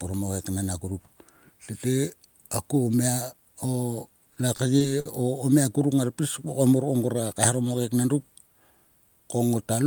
orom o keknen akuruk. Te o ta kye o. omi o akuruk ngar koul pis vokom mor ko ngror kacharom o keknen ruk. Ko ngota